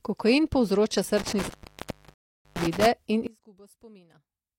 Kokain povzroča srčni in izgubo spomina.